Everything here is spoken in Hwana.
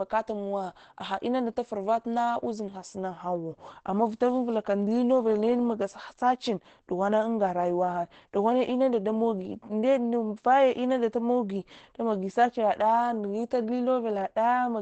taimakatamowa aha inunda dafara vatana ushinlia sunaghanwo amma vitavunvulakali novella limaga searching dughwana unga rayuwa dughwana ununda dammogi nenuvaya inunda tumogi damogdi searching nada nughuli novellada